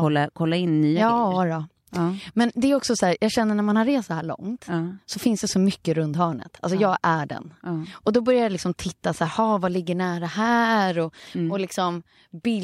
kolla, kolla in nya ja, grejer. Då. Ah. Men det är också så här, jag känner när man har rest så här långt så finns det så mycket runt hörnet. Alltså jag är den. Och då börjar jag liksom titta så här, vad ligger nära här? Och, mm. och liksom